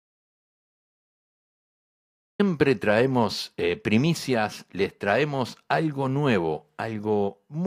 siempre traemos eh, primicias, les traemos algo nuevo, algo muy